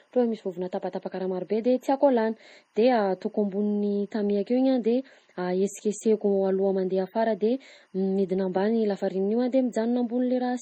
hoe misy vovonà tapatapaka raha marobe de tiako alàna, de ataoko ambonin'ny tamis akeo igny a de ahesikesehako aloha mandeha afara de m- midina ambany lafarinina io a de mijanona ambony le raha